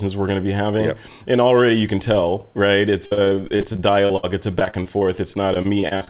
we're going to be having. Yep. And already you can tell, right? It's a it's a dialogue, it's a back and forth. It's not a me